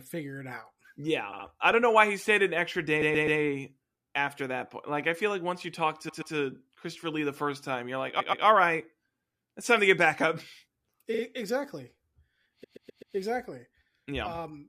figure it out. Yeah. I don't know why he stayed an extra day after that point. Like, I feel like once you talk to Christopher Lee the first time, you're like, all right, it's time to get back up. Exactly. Exactly. Yeah. Um,